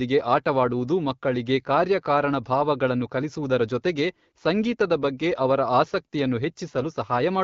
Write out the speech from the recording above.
ಆಟವಾಡುವುದು ಮಕ್ಕಳಿಗೆ ಕಾರ್ಯಕಾರಣ ಭಾವಗಳನ್ನು ಕಲಿಸುವುದರ ಜೊತೆಗೆ ಸಂಗೀತದ ಬಗ್ಗೆ ಅವರ ಆಸಕ್ತಿಯನ್ನು ಹೆಚ್ಚಿಸಲು ಸಹಾಯ